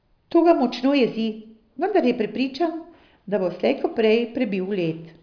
To ga močno jezi, vendar je prepričan, da bo slejkoprej prebil led.